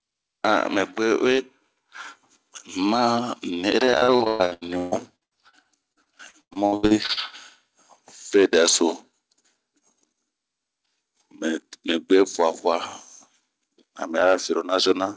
Ah mi gue'uwe, un ma ni'ere aro wa ɲu moviri fɛdɛso, Mi gue fua fua ami a firo naso na.